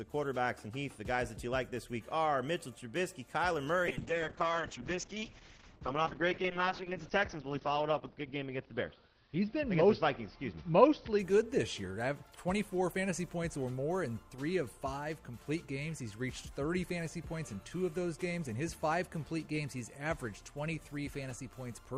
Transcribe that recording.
the quarterbacks, and Heath, the guys that you like this week are Mitchell Trubisky, Kyler Murray, and Derek Carr. And Trubisky, coming off a great game last week against the Texans, will he follow it up with a good game against the Bears? He's been most Vikings, excuse me, mostly good this year. I have 24 fantasy points or more in three of five complete games. He's reached 30 fantasy points in two of those games. In his five complete games, he's averaged 23 fantasy points per